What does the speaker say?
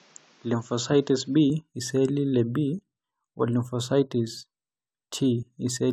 ilymphocytes B(iceelli leB) olymphocytes T(iceelli